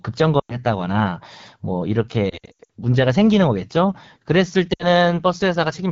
급정거를 했다거나 뭐 이렇게 문제가 생기는 거겠죠. 그랬을 때는 버스 회사가